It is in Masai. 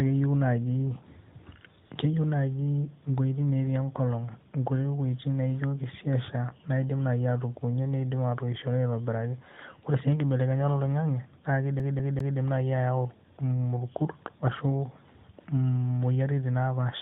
keyieu naji, keyieu naji iwueitin natii enkolong. Inkuti wuejiting naijo kisiasha naidim nai atokunye nidim atoishoto aitobiraki. Ore si enkibelekenyata oloing'ang'e, na kidim nai ayau mukurt ashu imoyiaritin napaasha,